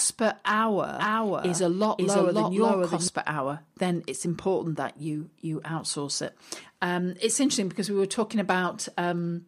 per hour is a lot lower than your cost per hour, then it's important that you you outsource it. Um, it's interesting because we were talking about. Um,